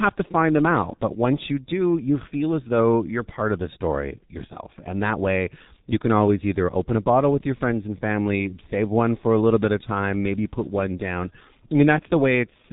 have to find them out. But once you do, you feel as though you're part of the story yourself. And that way, you can always either open a bottle with your friends and family, save one for a little bit of time, maybe put one down. I mean, that's the way it's